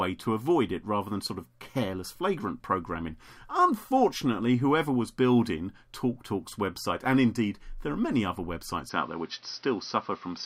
way to avoid it rather than sort of careless, flagrant programming. Unfortunately, whoever was building TalkTalk's website, and indeed there are many other websites out there which still suffer from